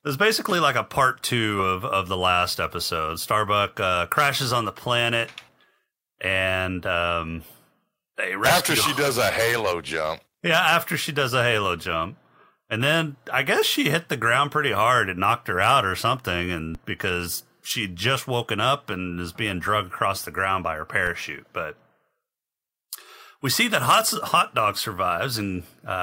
was basically like a part two of of the last episode. Starbuck uh, crashes on the planet, and um, after she does a halo jump. Yeah, after she does a halo jump, and then I guess she hit the ground pretty hard. and knocked her out or something. And because she'd just woken up and is being dragged across the ground by her parachute. But we see that Hot, hot Dog survives and